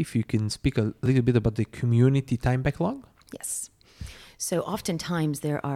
if you can speak a little bit about the community time backlog. Yes. So, oftentimes there